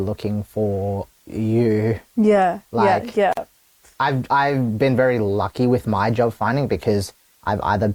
looking for you. Yeah. Like, yeah. yeah. I've, I've been very lucky with my job finding because I've either